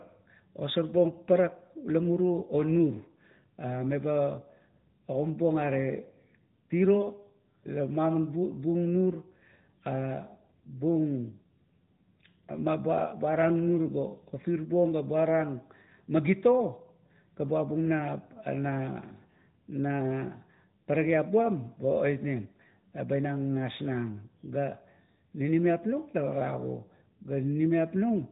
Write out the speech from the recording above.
ogasorbuong parak ula mumuru o nur. Eba ogimabuong gare tiro la bung nur, bung nur eba buarang nur ga ofir buong ga buarang magit o ga buabung na, na paparakiap buam ba iotneng ba tina gagas nung. Ninimiap nung la laklago, ga ninimiap nung.